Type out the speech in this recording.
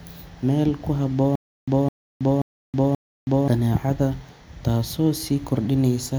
meel ku habboon kaneecada, taasoo sii kordhinaysa